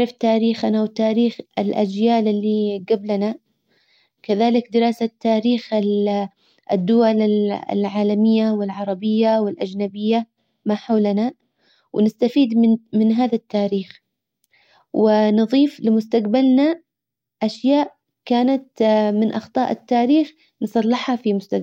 تاريخنا وتاريخ الاجيال اللي جبلنا كذلك دراسة تاريخ الدول العالمية والعربية والاجنبية ما حولنا ونستفيد من من هذا التاريخ. ونظيف لمستجبلنا اشياء كانت من اخطاء التاريخ نصلحها في